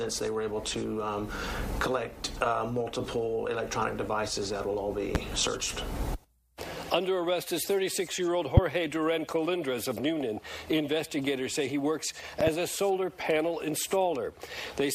They were able to um, collect uh, multiple electronic devices that will all be searched. Under arrest is 36 year old Jorge Duran Colindres of Newnan. Investigators say he works as a solar panel installer. They